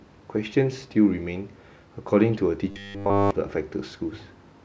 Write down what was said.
questions still remain according to a teacher in one of the affected schools